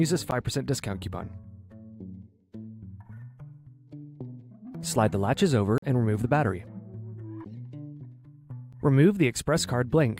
use this 5% discount coupon. Slide the latches over and remove the battery. Remove the Express Card blank.